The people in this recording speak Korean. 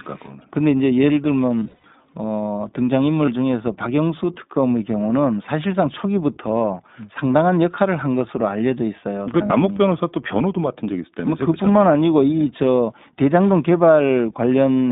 그거는? 근데 이제 예를 들면 어, 등장인물 중에서 박영수 특검의 경우는 사실상 초기부터 음. 상당한 역할을 한 것으로 알려져 있어요. 그 남욱 변호사 또 변호도 맡은 적이 있었다면서뭐 그 그뿐만 아니고 이저 예. 대장동 개발